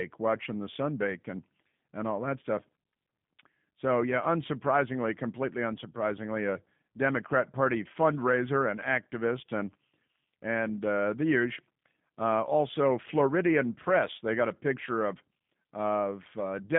cake, watching the sun bake and, and all that stuff. So, yeah, unsurprisingly, completely unsurprisingly, a Democrat Party fundraiser and activist and and uh, the huge. Uh, also, Floridian Press, they got a picture of of uh, Debbie